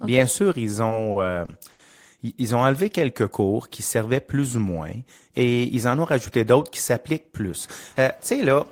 Bien sûr, ils ont. Euh, ils ont enlevé quelques cours qui servaient plus ou moins et ils en ont rajouté d'autres qui s'appliquent plus. Euh, tu sais, là, le domaine